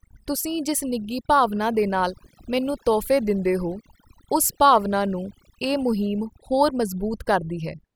ਤੁਸੀਂ ਜਿਸ ਨਿੱਘੀ ਭਾਵਨਾ ਦੇ ਨਾਲ ਮੈਨੂੰ ਤੋਹਫ਼ੇ ਦਿੰਦੇ ਹੋ, ਉਸ ਭਾਵਨਾ ਨੂੰ ਇਹ ਮੁਹਿੰਮ ਹੋਰ ਮਜ਼ਬੂਤ ਕਰਦੀ ਹੈ।